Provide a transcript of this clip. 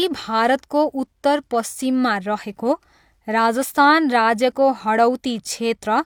भारतको उत्तरपश्चिममा रहेको राजस्थान राज्यको हडौती क्षेत्र